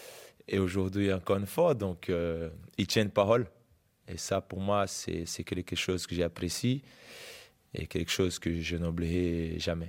Et aujourd'hui, encore une fois, donc, euh, il ils tiennent parole. Et ça, pour moi, c'est quelque chose que j'apprécie et quelque chose que je n'oublierai jamais.